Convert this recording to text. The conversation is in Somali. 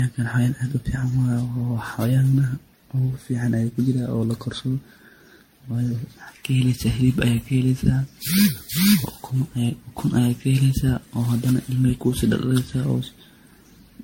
xawayan aad ufican waye, xawayanatha ugufican ayukujirah ini lakorsadih maxakahelysah helib ugunbaya kaheleysah hadana ilma Aya kusidaldaleysah,